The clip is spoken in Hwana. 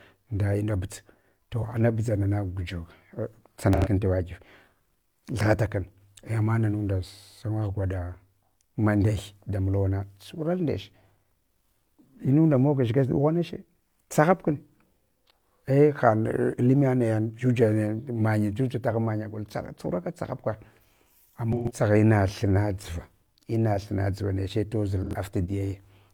nda ina budza to ala budzanana gusuk tsanakun tewagive thugata kan ei mananunda sangwagh gwaɗa manɗeh da mulwana, tsuhural ndah inunda moguch dughanache tsaghabkun ei ha na illmiya naya jujanaya manya juja taghan manya gol tsuhuraka tsaghabka, amwap tsagha ina thuna dzuva ina thuna dzuva neche tozul ɗaf tadiya